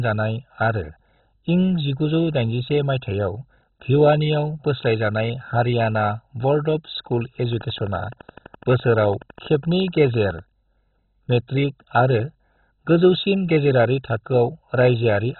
गायसनजानाय आरो इं 1981 माइथायाव भिवानीयाव बोस्लायजानाय हारियाणा ब'र्ड अफ स्कुल एजुकेशना बोसोराव खेबनै गेजेर, मेट्रिक आरो गोजौसिन गेजेरारि थाखोआव रायजोआरि